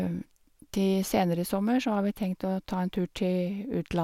ti Senere i sommer så har vi tenkt til å ta en tur til